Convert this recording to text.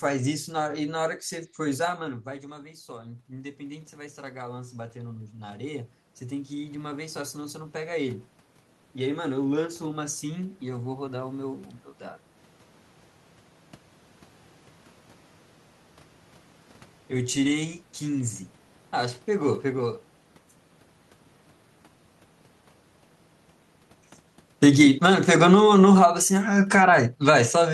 faz isso, na, hora- e na hora que você for usar, mano, vai de uma vez só. In- Independente se você vai estragar a lança batendo no- na areia, você tem que ir de uma vez só, senão você não pega ele. E aí, mano, eu lanço uma assim e eu vou rodar o meu, o meu dado. Eu tirei 15. Ah, acho que pegou, pegou. Peguei. Mano, pegou no, no rabo assim. Ah, caralho. Vai, só vez,